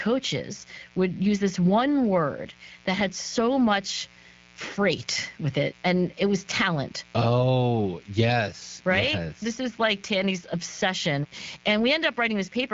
coaches would use this one word that had so much freight with it and it was talent. Oh, yes. Right? Yes. This is like Danny's obsession. And we end up writing this paper